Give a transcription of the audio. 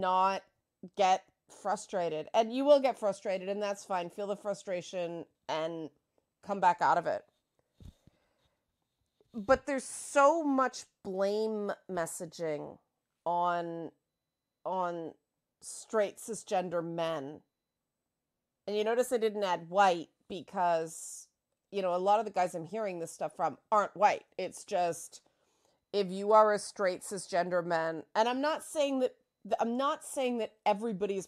not get frustrated. And you will get frustrated, and that's fine. Feel the frustration and come back out of it. But there's so much blame messaging on on straight cisgender men. And you notice I didn't add white because you know, a lot of the guys I'm hearing this stuff from aren't white. It's just if you are a straight cisgender man, and I'm not saying that I'm not saying that everybody is